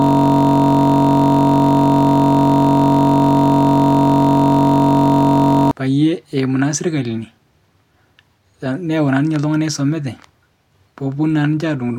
aoro payie naa eimu sirkali ine, neyeu naa ninche ltung'ana oisomate peoponu naa ninche adung'udung'oki